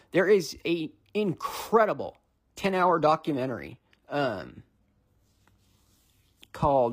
there is a incredible 10 hour documentary um, called,